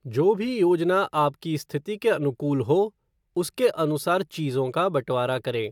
जो भी योजना आपकी स्थिति के अनुकूल हो, उसके अनुसार चीजों का बँटवारा करें।